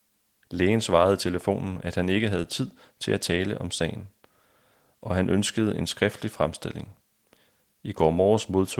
Lægen svarede telefonen, at han ikke havde tid til at tale om sagen, og han ønskede en skriftlig fremstilling. I går morges modtog